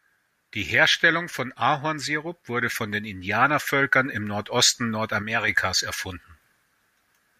Die Herstellung von Ahornsirup wurde von den Indianervölkern im Nordosten Nordamerikas erfunden.